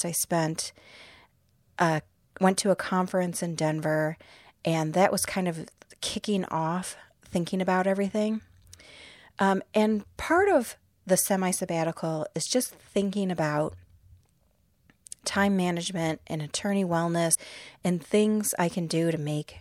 I spent a went to a conference in Denver, and that was kind of kicking off thinking about everything. Um, and part of the semi sabbatical is just thinking about time management and attorney wellness and things I can do to make